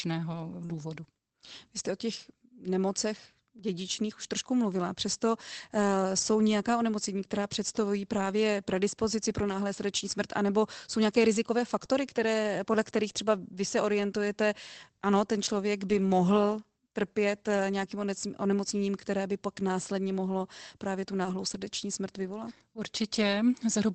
dědičného důvodu. Vy jste o těch nemocech dědičných už trošku mluvila, přesto uh, jsou nějaká onemocnění, která představují právě predispozici pro náhlé srdeční smrt, anebo jsou nějaké rizikové faktory, které, podle kterých třeba vy se orientujete, ano, ten člověk by mohl trpět eh, nějakým onemocněním, které by pak následně mohlo právě tu náhlou srdeční smrt vyvolat? Určitě. Zhruba